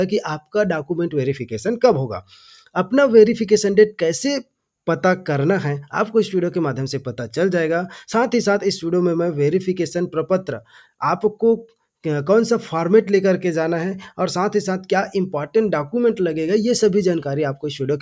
कि आपका document verification कब होगा अपना वेरिफिकेशन डेट कैसे पता करना है आपको इस वीडियो के माध्यम से पता चल जाएगा साथ ही साथ इस वीडियो में मैं वेरिफिकेशन प्रपत्र आपको कौन सा फॉर्मेट लेकर के जाना है और साथ ही साथ क्या इंपॉर्टेंट डॉक्यूमेंट लगेगा ये सभी जानकारी आपको इस वीडियो के